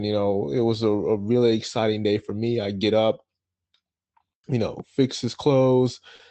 you know, it was a, a really exciting day for me. I get up, you know, fix his clothes,